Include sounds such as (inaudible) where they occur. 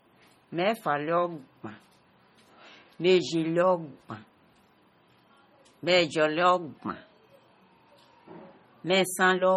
(noise) meefa-le-o̱gban, meejé-le-ogban, (hesitation) (noise) meejo̱-le-o̱gban (hesitation) meesan-le-o̱gban